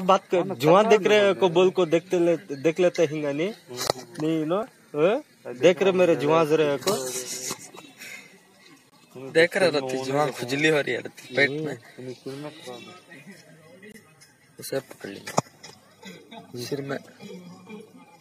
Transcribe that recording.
बात कर जुआ देख रहे को बोल को देखते ले, देख लेते हिंगानी नहीं नो देख रहे मेरे जुआ जरे को देख रहे रहती जुआ खुजली हो रही है रहती पेट में उसे पकड़ लिया सिर में